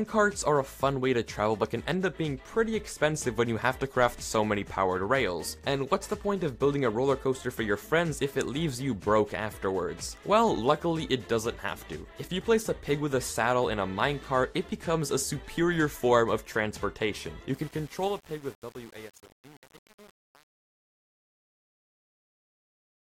Minecarts are a fun way to travel but can end up being pretty expensive when you have have to craft so many powered rails, and what's the point of building a roller coaster for your friends if it leaves you broke afterwards? Well, luckily it doesn't have to. If you place a pig with a saddle in a minecart, it becomes a superior form of transportation. You can control a pig with WASD and they can go as fast as powered rail minecarts, but on